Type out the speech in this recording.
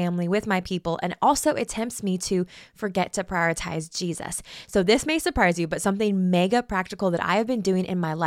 family, with my people, and also it tempts me to forget to prioritize Jesus. So this may surprise you, but something mega practical that I have been doing in my life